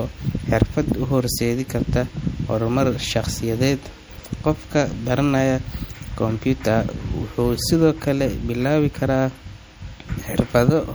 xirfad u horseedi karta horumar shaqsiyadeed. Qofka baranaya computer wuxuu sidoo kale bilaabi karaa xirfado